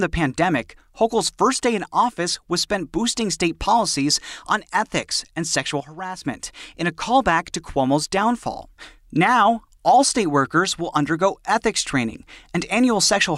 the pandemic, Hochul's first day in office was spent boosting state policies on ethics and sexual harassment in a callback to Cuomo's downfall. Now, all state workers will undergo ethics training, and annual sexual